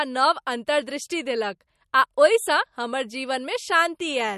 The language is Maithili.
नव अन्तर्दृष्टि देलक आ ओहिसँ हमर जीवनमे शान्ति आयल।